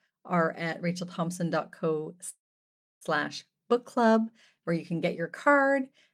are at rachelthompson.co slash book club, where you can get your card